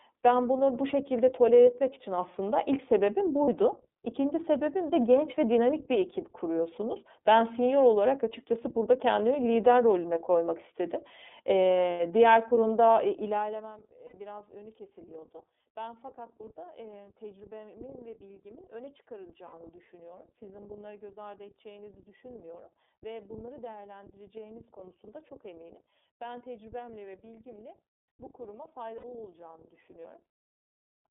Ben bunu bu şekilde tolere etmek için aslında ilk sebebim buydu. İkinci sebebim de genç ve dinamik bir ekip kuruyorsunuz. Ben senior olarak açıkçası burada kendimi lider rolüne koymak istedim. Ee, diğer kurumda e, ilerlemem e, biraz önü kesiliyordu. Ben fakat burada e, tecrübemin ve bilgimin öne çıkarılacağını düşünüyorum. Sizin bunları göz ardı edeceğinizi düşünmüyorum ve bunları değerlendireceğiniz konusunda çok eminim. Ben tecrübemle ve bilgimle bu kuruma faydalı olacağını düşünüyorum.